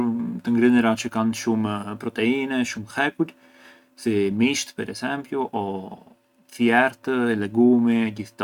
shumë të ngrënëra çë kanë shumë proteine, shumë hekur si misht per esempiu o thierrët, i legumi e gjithë këto.